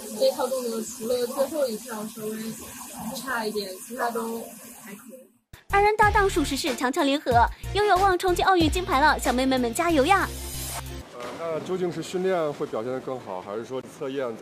这套动作除了最后一跳稍微差一点，其他都还可以。二人搭档，属实是强强联合，又有望冲击奥运金牌了，小妹妹们加油呀！呃，那究竟是训练会表现的更好，还是说测验